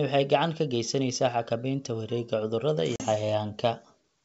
waxay gacan ka geysaneysaa xakameynta wareegga cudurrada iyo cayayaanka.